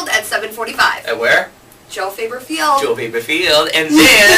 at 7:45. At where? Joe Faber Field. Joe Faber Field. And then